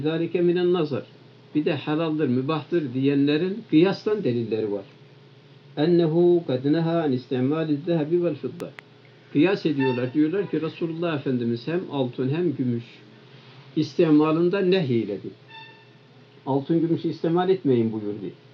ذَٰلِكَ مِنَ nazar. Bir de halaldır, mübahtır diyenlerin kıyastan delilleri var ennehu kad neha an istimalil zehebi vel fidda. Kıyas ediyorlar. Diyorlar ki Resulullah Efendimiz hem altın hem gümüş istimalında nehyiledi. Altın gümüşü istimal etmeyin buyurdu.